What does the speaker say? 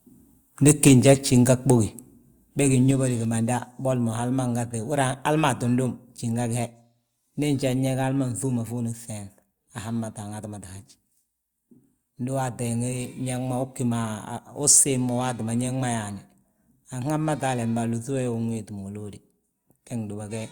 Ndi bgí njan jíngab bógi, begi nyóbodi gimanda, boli mo hali ma ngaŧi, húra hali maa tti dum, jígab he ndi njali ñég hali ma nfuu ma fuuni ŧeenŧ habamate aŋatimate haj. Ndi wa ateengin ñég ma, uu ssiim waati ma ñég ma yaani anhabmate halembe, alúŧi wee wi unwéeti ma uwóode ge gdúba ge